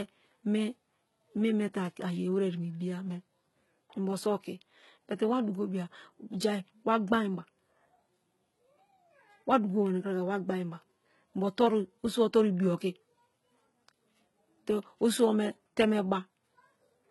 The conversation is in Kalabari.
me meme te ayewere yeme ibiya but wa dugobiya jai wa gbamba wa dugo ba nakrakra wa gbamba inbo toru osibo toru ibiye oki te osibo me teme bai